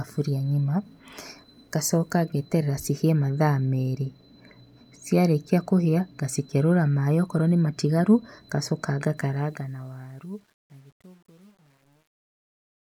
thaburia ng'ima, ngacoka ngeterera cihĩe mathaa merĩ. Ciarĩkia kũhĩa, ngacikerũra maĩĩ okorwo nĩ matigaru, ngacoka ngakaranga na waru na gĩtũngũrũ na nyanya, cigatuĩka